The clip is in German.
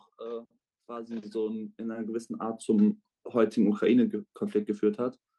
äh, quasi so ein, in einer gewissen Art zum heutigen Ukraine-Konflikt geführt hat.